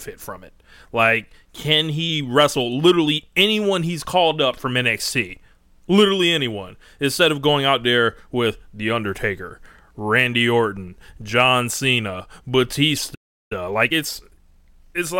from it? Like, can he wrestle literally anyone he's called up from NXT? Literally anyone. Instead of going out there with The Undertaker, Randy Orton, John Cena, Batista. Like, it's. It's